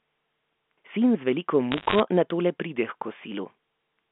Sin z veliko muko nato le pride h kosilu.